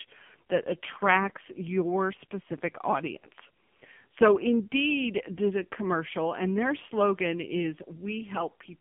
that attracts your specific audience. So, Indeed did a commercial, and their slogan is We help people